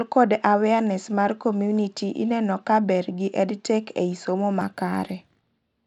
kod awareness mar community ineno kaber gi EdTech ei somo makare